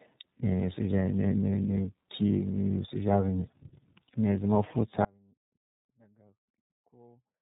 nei nei nei ki wsǝzja ghǝnyi nei zǝma fǝ wsa